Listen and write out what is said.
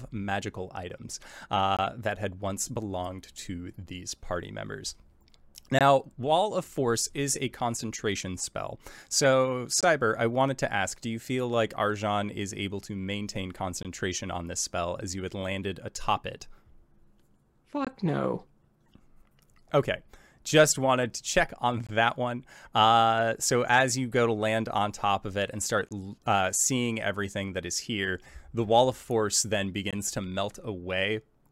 magical items uh, that had once belonged to these party members. Now, Wall of Force is a concentration spell. So, Cyber, I wanted to ask do you feel like Arjan is able to maintain concentration on this spell as you had landed atop it? Fuck no. Okay. Just wanted to check on that one. Uh, so, as you go to land on top of it and start uh, seeing everything that is here, the Wall of Force then begins to melt away,